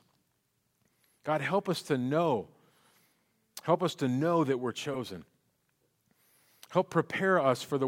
God, help us to know Help us to know that we're chosen. Help prepare us for the